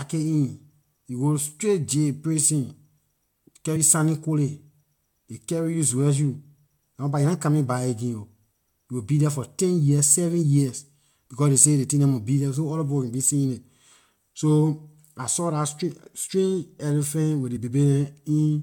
it in you go straight jail prison they carry you sannequelle they carry you zwredu, dah one pah you nah coming back again oh you will be there for ten years seven years becor they say ley tin dem mon be there so other people mon be seeing it so I saw dah strange elephant with ley baby in